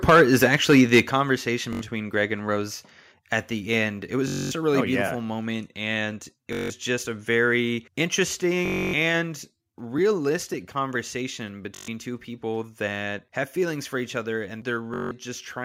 part is actually the conversation between Greg and Rose at the end. It was a really oh, beautiful yeah. moment and it was just a very interesting and realistic conversation between two people that have feelings for each other and they're really just trying